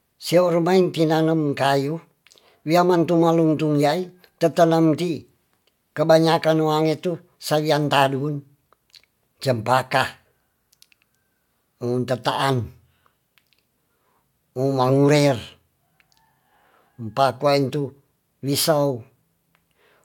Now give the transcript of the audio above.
Sia u rumain tinanem kayu wia man tumaluntug yaai tetenem ti kebanyakan wange tu sa wian taduun cempaka un tetaan um wangurer umpak wain tu wisau